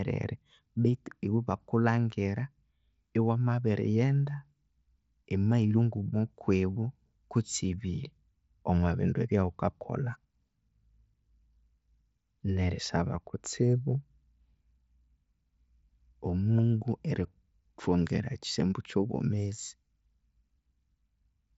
beithu iwe ebakulhangira ewa mabirighenda emailo nguma okwibo kutse ebiri omwabindu ebyaghukakola nerisaba kutsibu omungu erithongera ekisembo ekyobwomezi